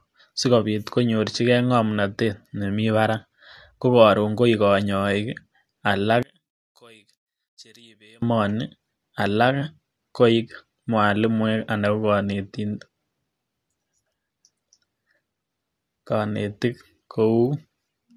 sikobit konyorchikee ng'omnotet nemii barak ko koron koik konyoik alak koik cheribe emoni alak koik mwalimuek anan koik konetik kouu